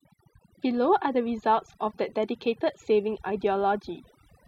below are the results of that dedicated saving ideology